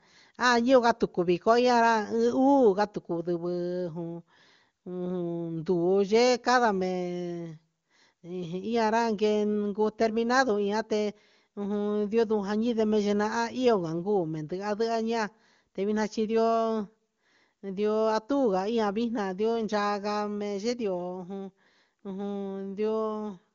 a ia tucu vii coo iara uu gatu cuu nduyee cava mee iara gueen te cuu terminado ia te ujun yiudu ja i nde nahan ai guu mente a vehe a guean na chi ndioo ndioo a tuu a ian vi ndioo yaa gaa mee yendio jun ujun